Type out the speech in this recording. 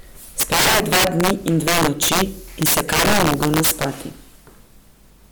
Spal je dva dni in dve noči in se kar ni mogel naspati.